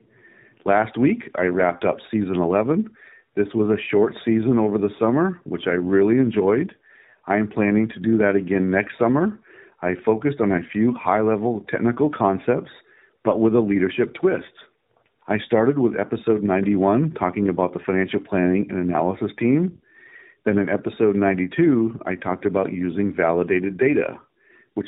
Last week, I wrapped up season 11. This was a short season over the summer, which I really enjoyed. I am planning to do that again next summer. I focused on a few high level technical concepts, but with a leadership twist. I started with episode 91, talking about the financial planning and analysis team. Then in episode 92, I talked about using validated data, which